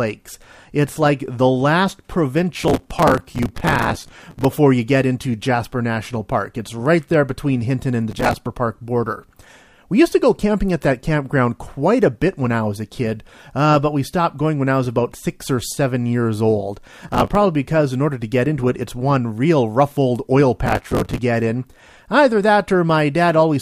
Lakes. It's like the last provincial park you pass before you get into Jasper National Park. It's right there between Hinton and the Jasper Park border. We used to go camping at that campground quite a bit when I was a kid, uh, but we stopped going when I was about six or seven years old. Uh, probably because in order to get into it, it's one real rough old oil patch road to get in. Either that or my dad always